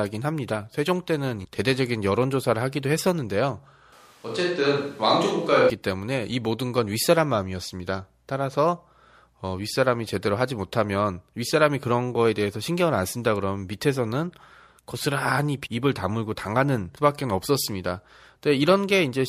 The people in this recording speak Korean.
나라긴 합니다. 세종 때는 대대적인 여론 조사를 하기도 했었는데요. 어쨌든 왕조 국가였기 때문에 이 모든 건 윗사람 마음이었습니다. 따라서 어, 윗사람이 제대로 하지 못하면 윗사람이 그런 거에 대해서 신경을 안 쓴다 그러면 밑에서는 고스란히 입을 다물고 당하는 수밖에 없었습니다. 근데 이런 게 이제